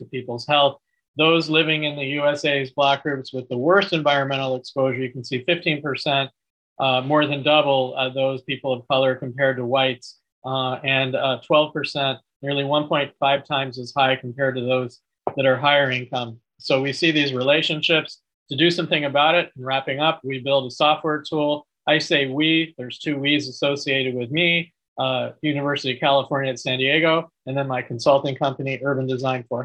to people's health. Those living in the USA's black groups with the worst environmental exposure, you can see 15%, uh, more than double uh, those people of color compared to whites, uh, and 12%, uh, nearly 1.5 times as high compared to those that are higher income. So we see these relationships. To do something about it, and wrapping up, we build a software tool I say we, there's two we's associated with me, uh, University of California at San Diego, and then my consulting company, Urban Design for